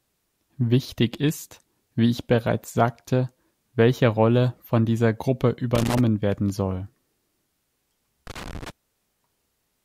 Wichtig ist, wie ich bereits sagte, welche Rolle von dieser Gruppe übernommen werden soll.